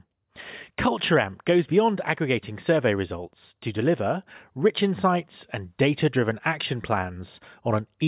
Culture Amp goes beyond aggregating survey results to deliver rich insights and data driven action plans on an